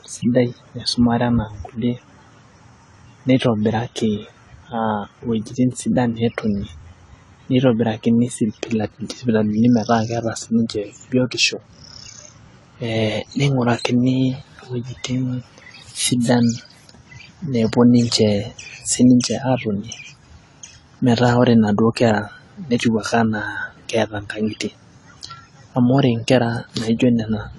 sidai naisumare enaa nkulie neitobiraki uh iwuejitin sidan netonie neitobirakini sipitalini metaa keeta sininche biotisho eh neing'urakini iwuejitin sidan nepuo ninche, sininche atonie metaa ore inaduo kera netiu ake enaa keeta inkang'itie amu ore inkera naijo nena